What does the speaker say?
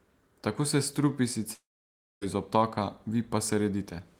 Tako se strupi sicer iz obtoka, vi pa se redite.